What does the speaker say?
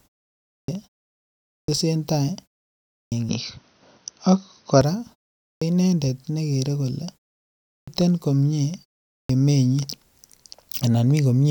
chetesetai meng'ik ak koine nekere kole miten komie